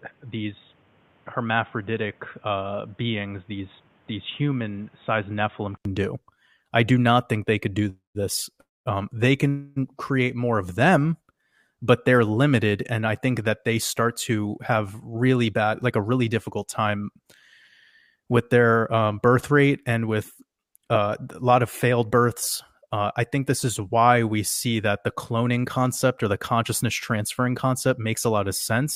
these hermaphroditic uh beings these these human sized nephilim can do i do not think they could do this um they can create more of them but they're limited and i think that they start to have really bad like a really difficult time with their um, birth rate and with uh, a lot of failed births. Uh, I think this is why we see that the cloning concept or the consciousness transferring concept makes a lot of sense,